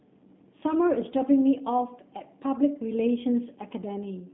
Summer is dropping me off at Public Relations Academy